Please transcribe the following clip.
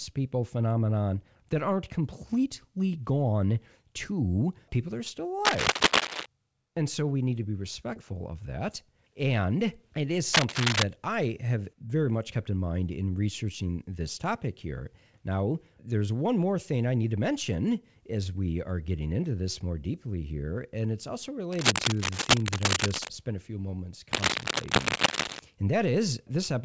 people, phenomenon that aren't completely gone to people that are still alive. And so we need to be respectful of that. And it is something that I have very much kept in mind in researching this topic here now, there's one more thing I need to mention as we are getting into this more deeply here, and it's also related to the theme that I just spent a few moments contemplating. And that is this